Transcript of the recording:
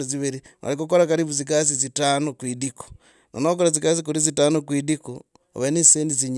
tsiviriri walikukora karibu dzikasi dzitano kuidiku ne nokora dzi gasi kuli tsitano kuidiku ove ne dzisendi